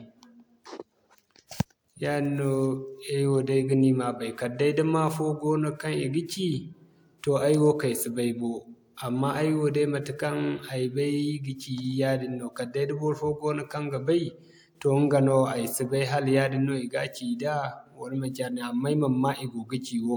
Yaadin no, ay wo day ay ga ni ma bay kala day da ma fo goono kaŋ i ga ci, toh ay wo kay si bay bo. Amma ay wo day matekaŋ ay bay ir ga ci yaadin no kala day da barfo goono kaŋ ga bay, toh ɲga no ay si bay hala yaadin no i ga ci da, wala manci yaadin no amma ay man ma i go ga ci